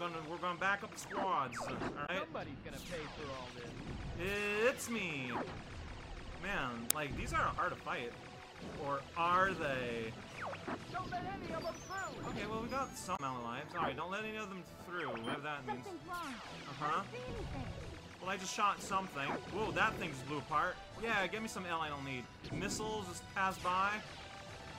gonna we're gonna back up the squads. Alright. Somebody's gonna pay for all this. It's me. Man, like these are hard to fight. Or are they? Don't let any of them through! Okay, well, we got some amount of lives. Alright, don't let any of them through, whatever that means. Uh-huh. Well, I just shot something. Whoa, that thing just blew apart. Yeah, give me some L I don't need. Missiles just pass by.